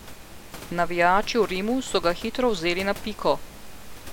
Navijači v Rimu so ga hitro vzeli na piko.